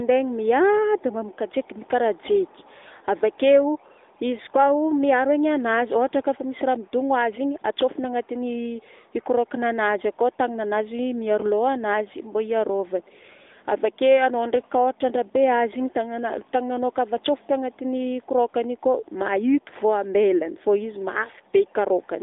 mandeha miadagna mikatseky mikarajeky, avakeo izy koa o miaro egnanazy ohatra kafa misy raha midogno azy igny atsofony agnatiny ikorokany anazy ako tagnana anazy miaro lohanazy mba hiarovany.avakeo anao ndreka ka ôhatra andreba azy igny tagnana tagnanano voatsofoko agnatiny karokagnanazy igny maito vo ambelany fô izy mafy be karôkany